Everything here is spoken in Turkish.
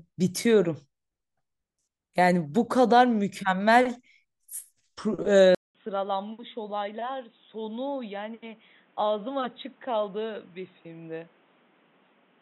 bitiyorum. Yani bu kadar mükemmel pr- e, sıralanmış olaylar sonu yani ağzım açık kaldı bir filmdi.